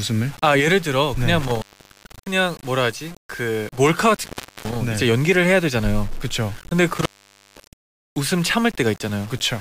웃음을 아 예를 들어 네. 그냥 그냥 뭐라 하지 그 몰카 네. 이제 연기를 해야 되잖아요 그렇죠 근데 그럴 웃음 참을 때가 있잖아요. 그렇죠.